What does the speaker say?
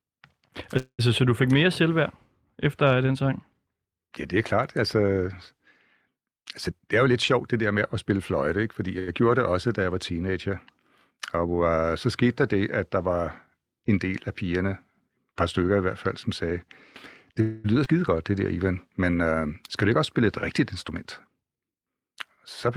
Altså, så du fik mere selvværd efter den sang? Ja, det er klart. Altså, altså, det er jo lidt sjovt, det der med at spille fløjte, ikke? fordi jeg gjorde det også, da jeg var teenager. Og uh, så skete der det, at der var en del af pigerne, et par stykker i hvert fald, som sagde, det lyder skide godt, det der, Ivan, men uh, skal du ikke også spille et rigtigt instrument? Så